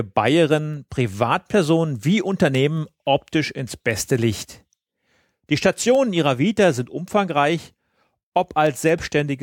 Bayerin Privatpersonen wie Unternehmen optisch ins beste Licht. Die Stationen ihrer Vita sind umfangreich, ob als selbstständige